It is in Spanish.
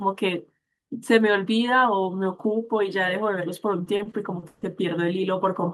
como que se me olvida o me ocupo y ya dejo de verlos por un tiempo y como que pierdo el hilo por